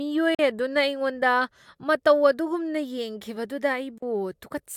ꯃꯤꯑꯣꯏ ꯑꯗꯨꯅ ꯑꯩꯉꯣꯟꯗ ꯃꯇꯧ ꯑꯗꯨꯒꯨꯝꯅ ꯌꯦꯡꯈꯤꯕꯗꯨꯗ ꯑꯩꯕꯨ ꯇꯨꯀꯠꯆꯕ